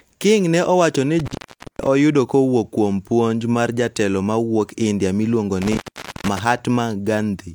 King ne owacho ni oyudo kowuok kuom puonj mar jatelo ma wuok India miluongo Mahatma Gandhi